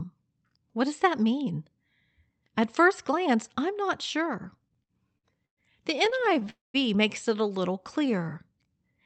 What does that mean? At first glance, I'm not sure. The NIV makes it a little clearer.